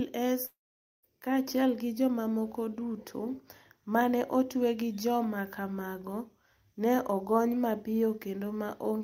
Eser, kaachiel gi jomamoko duto ma ne otwe gi joma kamago, onego ogony mapiyo kendo ma onge